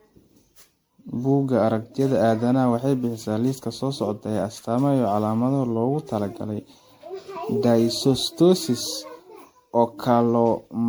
Buugga Aragtiyaha Aadanahawaxay bixisaa liiska soo socda ee astamaha iyo calaamadaha loogu talagalay dysostosis